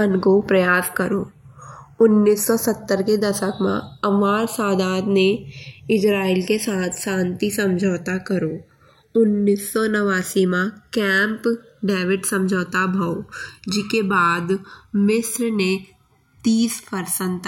को प्रयास करो। उन्नीस सौ सत्तर के दशक मा अमर शदाद ने इस्राइल के साथ शांति समझौता करो। उन्नीस सौ नवासी मा कैम्प-डेविड समझौता भाओ। जि के बाद मिश्र ने तीस वर्षन